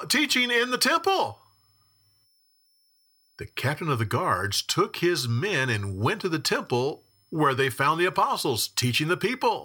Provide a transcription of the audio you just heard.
teaching in the temple. The captain of the guards took his men and went to the temple where they found the apostles teaching the people.